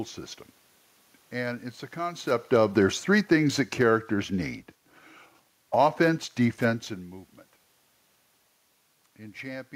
system. And it's the concept of there's three things that characters need offense, defense, and movement. In champions,